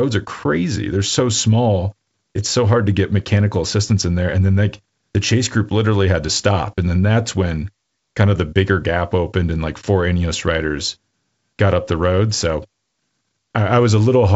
roads are crazy. They're so small. It's so hard to get mechanical assistance in there. And then like the chase group literally had to stop. And then that's when kind of the bigger gap opened and like four Ineos riders got up the road. So I, I was a little